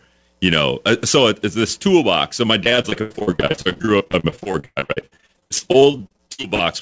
you know, uh, so it's this toolbox. So my dad's like a Ford guy. So I grew up, I'm a Ford guy, right? This old toolbox,